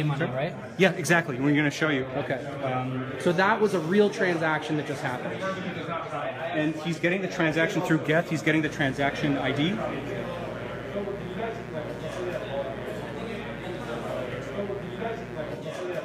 money, sure. right? Yeah, exactly. We're going to show you. Okay. Um, so that was a real transaction that just happened. And he's getting the transaction through Geth. He's getting the transaction ID.